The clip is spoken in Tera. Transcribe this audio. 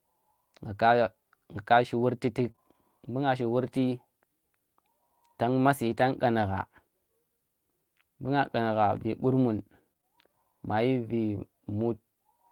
ngga ka shi wurti tuk, mbu nga shi wurti tang masi tang ƙangha mbu nga ƙangha vi qurmun mayi vi mut,